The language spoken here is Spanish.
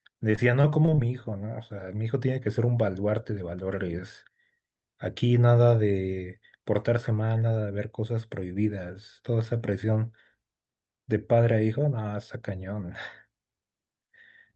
Decía, no como mi hijo, ¿no? O sea, mi hijo tiene que ser un baluarte de valores. Aquí nada de portarse mal, nada de ver cosas prohibidas. Toda esa presión de padre a hijo, no, está cañón.